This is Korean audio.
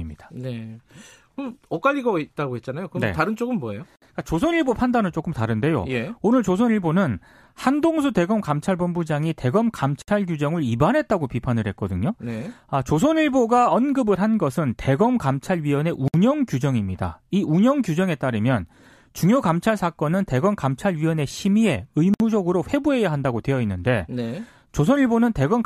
네. 음, 엇갈리고 있다고 했잖아요. 그럼 네. 다른 쪽은 뭐예요? 그러니까 조선일보 판단은 조금 다른데요. 예. 오늘 조선일보는 한동수 대검 감찰본부장이 대검 감찰 규정을 위반했다고 비판을 했거든요. 네. 아, 조선일보가 언급을 한 것은 대검 감찰위원회 운영 규정입니다. 이 운영 규정에 따르면 중요 감찰 사건은 대검 감찰위원회 심의에 의무적으로 회부해야 한다고 되어 있는데 네. 조선일보는 대검